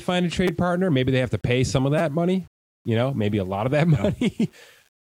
find a trade partner. Maybe they have to pay some of that money you know, maybe a lot of that money.